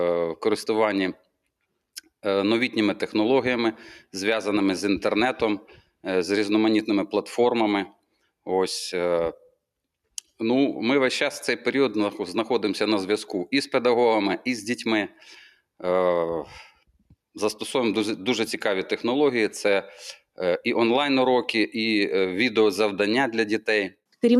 е, користуванні. Е, новітніми технологіями, зв'язаними з інтернетом, е, з різноманітними платформами. Ось е, ну, ми весь час цей період знаходимося на зв'язку і з педагогами, і з дітьми. Застосовуємо дуже, дуже цікаві технології: це і онлайн-уроки, і відеозавдання для дітей. Керівник